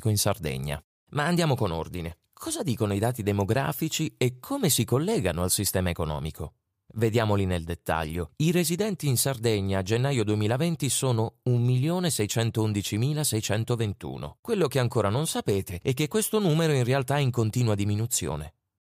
in Sardegna. Ma andiamo con ordine. Cosa dicono i dati demografici e come si collegano al sistema economico? Vediamoli nel dettaglio. I residenti in Sardegna a gennaio 2020 sono 1.611.621. Quello che ancora non sapete è che questo numero in realtà è in continua diminuzione.